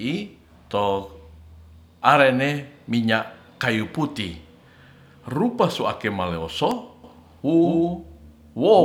ti'i to are'ne minyak kayu putih rupa suake maleose whu wow